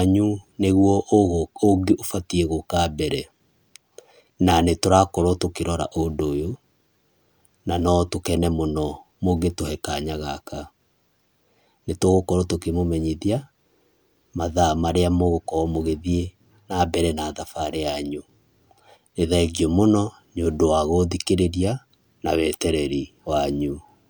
wanyu nĩgũo ũbatiĩ gũka mbere, na nĩtũrakorwo tũkĩrora ũndũ ũyũ, na no tũkene mũno mũngĩtũhe kanya gaka. Nĩtũgũkorwo tũkĩmũmenyithia mathaa marĩa mũgokorwo mũgĩthiĩ na mbere na thabarĩ yanyu. Nĩ thengiũ mũno nĩũndũ wa gũthikĩrĩria na wetereri wanyu.